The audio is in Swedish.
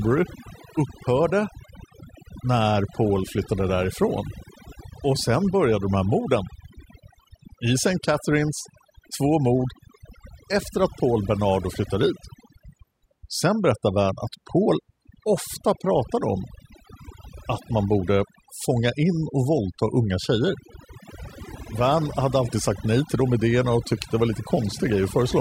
upphörde när Paul flyttade därifrån. Och sen började de här morden. I St. Catherines, två mord efter att Paul Bernardo flyttade dit. Sen berättar Van att Paul ofta pratade om att man borde fånga in och våldta unga tjejer. Van hade alltid sagt nej till de idéerna och tyckte det var lite konstig grej att föreslå.